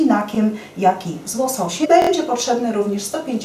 szpinakiem, jak i z łososiem będzie potrzebny również 150